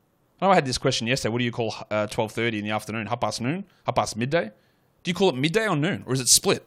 I know I had this question yesterday. What do you call uh, 12.30 in the afternoon? Half past noon? Half past midday? Do you call it midday or noon? Or is it split?